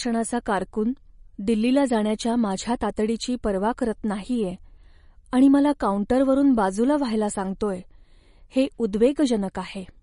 आरक्षणाचा कारकून दिल्लीला जाण्याच्या माझ्या तातडीची पर्वा करत नाहीये आणि मला काउंटरवरून बाजूला व्हायला सांगतोय, हे उद्वेगजनक आहे.